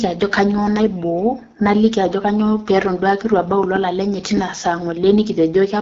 ajo kainyoo naibor, naliki ajo kainyoo duake pee eitu ebau ilolan lenyenak tinasa ngole nikitejo